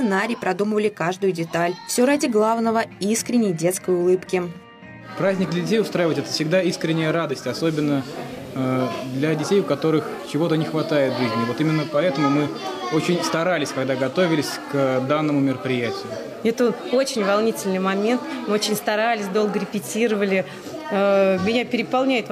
сценарий, продумывали каждую деталь. Все ради главного – искренней детской улыбки. Праздник для детей устраивать – это всегда искренняя радость, особенно Э, для детей, у которых чего-то не хватает в жизни. Вот именно поэтому мы очень старались, когда готовились к данному мероприятию. Это очень волнительный момент. Мы очень старались, долго репетировали. Э, меня переполняет